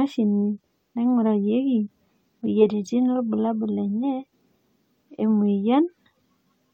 emashini naingurarieki imoyiaritin irbulabol lena moyian